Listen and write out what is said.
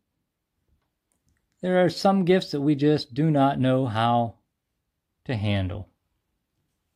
There are some gifts that we just do not know how to handle.